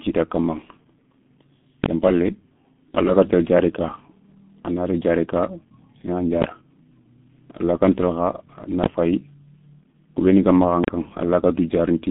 djita kamma. Ken palé a lagga télé diaré ka a na daga diaré ka i nan diara, a laganta télé kha a na fayi kou béni ga makha an ka a lagga dou diarana